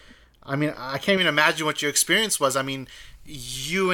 I mean, I can't even imagine what your experience was. I mean, you and